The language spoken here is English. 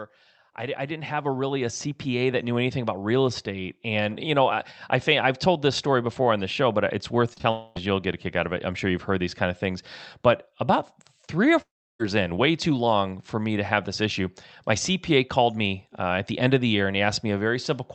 I, I didn't have a really a CPA that knew anything about real estate. And, you know, I, I have told this story before on the show, but it's worth telling because you'll get a kick out of it. I'm sure you've heard these kind of things. But about three or years in, way too long for me to have this issue, my CPA called me uh, at the end of the year and he asked me a very simple